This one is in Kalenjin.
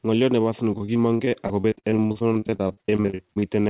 Ng'olyot nebo Arsenal kokiimong gee ak kobet en muswoknotetab Emery, miten